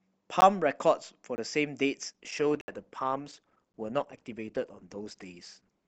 pump records for the same dates show that the pumps were not activated on those days